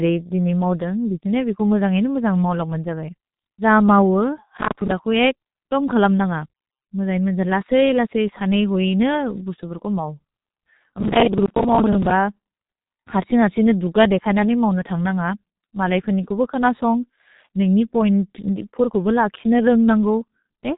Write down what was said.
जेरे देन मौ देन्ग् बिदिन बिको मजन्गिन मजन्ग् मौ लन्ग्मन्जबए। ज मौ ह कुद कोए तोम् खलम् नन है, मजन्गिन् मन्जर लसिलसिन सनि हुइन बुसु पोरो कोए मौ। अम्ब्रै ग्रुपो मौ देन्ग् ब खत्सिन खत्सिन दुक देख ननि मौ लन्ग्थन्ग् नन है, मलैफनि कोए कोन सोन्ग्, ननि पोइन्त् पोरो कोए ब लक्शिन रन्ग् नन्गु, ते